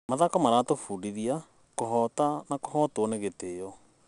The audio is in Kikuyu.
Mathako maratũbundithia kũhoota na kũhootwo nĩ gĩtĩo.